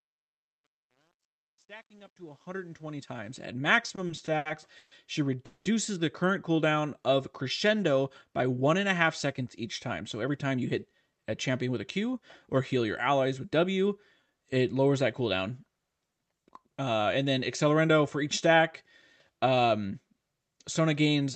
Aria of Perseverance, stacking up to 120 times. At maximum stacks, she reduces the current cooldown of Crescendo by one and a half seconds each time. So every time you hit a champion with a Q or heal your allies with W, it lowers that cooldown uh, and then Accelerando for each stack. Um, Sona gains